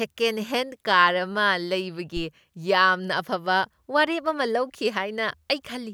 ꯁꯦꯀꯦꯟ hand car ꯑꯃ ꯂꯩꯕꯒꯤ ꯌꯥꯝꯅ ꯑꯐꯕ ꯋꯥꯔꯦꯞ ꯑꯃ ꯂꯧꯈꯤ ꯍꯥꯏꯅ ꯑꯩ ꯈꯜꯂꯤ꯫